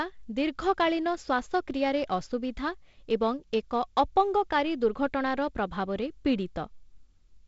ଦୀର୍ଘକାଳୀନ ଶ୍ୱାସକ୍ରିୟାରେ ଅସୁବିଧା ଏବଂ ଏକ ଅପଙ୍ଗକାରୀ ଦୁର୍ଘଟଣାର ପ୍ରଭାବରେ ପୀଡ଼ିତ ।